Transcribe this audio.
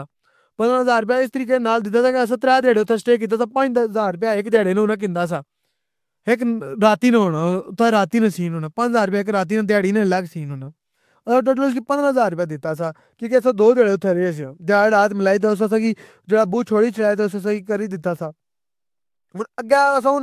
پندرہ ہزار رپیہ اس طریقے نال دیتا تھا کہ اساں ترے دیھاڑے اوتھے سٹے کیتا سا، پانچ ہزار رپیہ ایک دیھاڑے نہ اناں کیندا سا۔ ایک راتی نہ ہونا، او اوتھے راتی نہ سین ہونا۔ پانچ ہزار رپیہ ایک راتی نے دیھاڑی نہ الگ سین ہونا۔ اساں ٹوٹل اُسکی پندرہ ہزار روپیہ دیتا سہ، کیونکہ اساں دو دیھاڑے اوتھاںرئے آں سیاں۔ دیھاڑ رات ملائ تہ اُس اساں کی جیڑا بو چھوڑی چڑھائے تہ اُس اساں کی کری دیتا سا۔ ہن اگہ اساں